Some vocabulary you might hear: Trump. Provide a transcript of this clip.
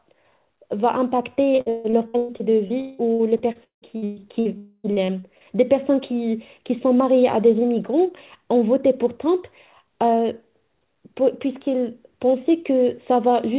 va impacter euh, leur qualité de vie ou les personnes qui, qui, l'aiment. Des personnes qui, qui sont mariées à des immigrants ont voté pour Trump. Euh, pu- puisqu'il pensait que ça va